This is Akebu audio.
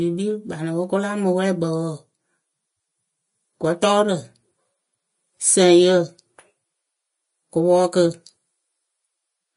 pɨ kpii rɨ kpanʊ pɨ kʊla mɨ wɛkpǝ wǝǝ Gɔtɔɔrǝ sǝŋyǝ kɨpɔɔkǝ.